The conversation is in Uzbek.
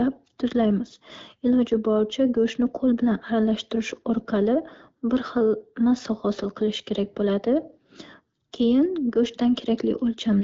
tuzlaymiz. Iloji boricha go'shtni qo'l bilan aralashtirish orqali bir xil massa hosil qilish kerak bo'ladi. Keyin go'shtdan o'lchamda